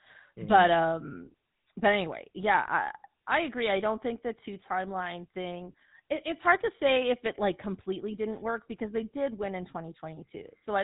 Mm-hmm. But um but anyway, yeah, I I agree. I don't think the two timeline thing it, it's hard to say if it like completely didn't work because they did win in 2022. So I